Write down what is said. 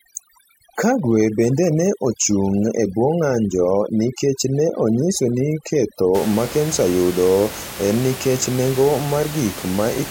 Kagwe bende ne ochung’ e bwo ng’anjo nikech ne onyiso ni ketho ma Kemsa yudo en nikech nengo mar gik ma